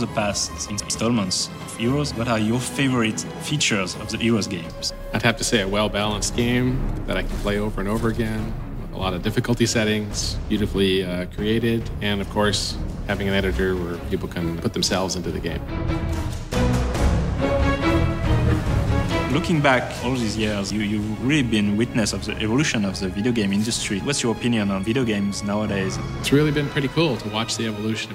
past installments of Heroes. What are your favorite features of the Heroes games? I'd have to say a well-balanced game that I can play over and over again a lot of difficulty settings, beautifully uh, created, and of course, having an editor where people can put themselves into the game. Looking back all these years, you, you've really been witness of the evolution of the video game industry. What's your opinion on video games nowadays? It's really been pretty cool to watch the evolution